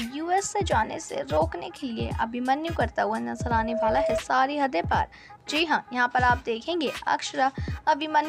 US से जाने से रोकने के लिए अभिमन्यु करता हुआ नजर आने वाला है सारी हदें पर जी हाँ यहाँ पर आप देखेंगे अक्षरा अभिमन्यु